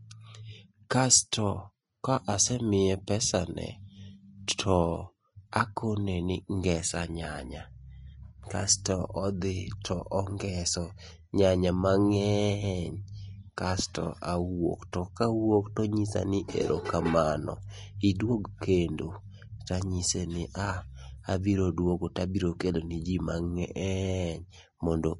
Kasto ka asemiye pesa ne to akone ni ngesa nyanya, kasto odhi to ongeso nyanya mang'eny. Kasto awuok, to kawuok tonyisa ni erokamano idwog kendo. Tanyise ni ah, abiro duogo tabiro keloni ji mang'eny mondo